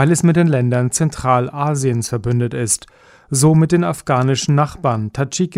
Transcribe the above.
es mit den Ländern Zentralasiens verbündet ist, so mit den afghanischen Nachbarn Tadschikistan